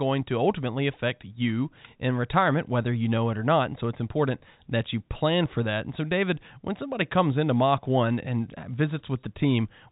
going to ultimately affect you in retirement, whether you know it or not. And so it's important that you plan for that. And so, David, when somebody comes into Mach 1 and visits with the team,